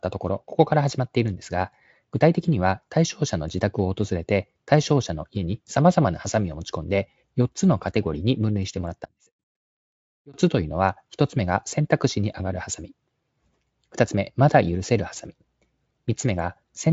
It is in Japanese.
たところ、ここから始まっているんですが、具体的には対象者の自宅を訪れて、対象者の家に様々なハサミを持ち込んで、4つのカテゴリーに分類してもらったんです。4つというのは、1つ目が選択肢に上がるハサミ。2つ目、まだ許せるハサミ。3つ目が選